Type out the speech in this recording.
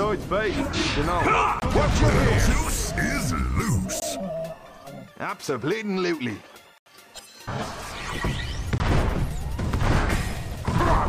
so face. You know. Watch your ears! Juice is loose. Absolutely. Oh,